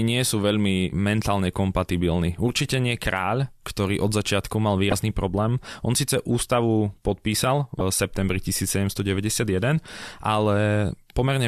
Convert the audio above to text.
nie sú veľmi mentálne kompatibilní. Určite nie kráľ, ktorý od začiatku mal výrazný problém. On síce ústavu podpísal v septembri 1791, ale pomerne